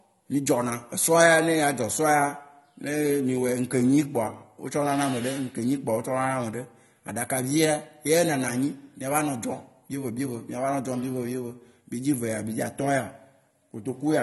mí dzɔ na. Esɔ ya ne yeadzɔ sɔa yea, ne mì wɔɛ ŋkeke enyi kpoa, wó tsɔ na na ame ɖe, ŋkeke enyi pkoa wó tsɔ na na ame ɖe. Aɖakavia ya, eya na na anyi. Mía ava nɔ edzɔm bieve bieve, mía ava nɔ edzɔm bieve bieve, biedze ve yea? Biedze atɔ yea? Kotoku yea?